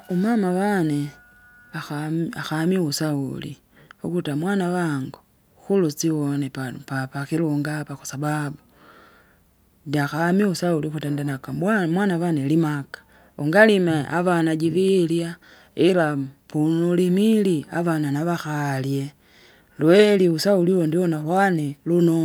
umama wane, vakam- akami usauri, ukuta amwana wangu, kula usivone panu papakilunga apa kwasababu, ndyaakamia usauri ukuti ndinaka mowa mwana avane limaka, ungalime avana jivirya, ila punulimili avana nakarye, lweri vusauri uvo ndiwona kwane lunonu.